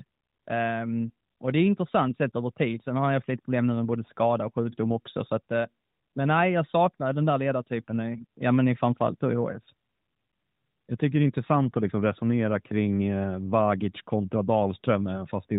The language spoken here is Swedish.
Um, och det är intressant sett över tid. Sen har jag haft lite problem nu med både skada och sjukdom också. Så att, eh, men nej, jag saknar den där ledartypen i, ja, men i framförallt då i HF. Jag tycker det är intressant att liksom resonera kring eh, Vagic kontra Dahlström, även eh, fast det är